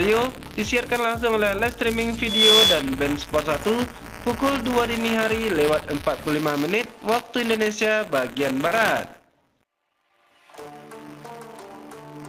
Lazio disiarkan langsung oleh live streaming video dan Band Sport 1 pukul 2 dini hari lewat 45 menit waktu Indonesia bagian Barat.